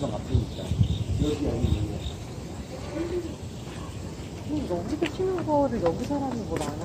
앞에 있다. 여기 여기 여기. 여기는 거를 여기 사람이 뭘안